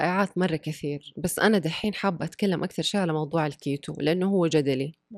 الشائعات مرة كثير بس أنا دحين حابة أتكلم أكثر شيء على موضوع الكيتو لأنه هو جدلي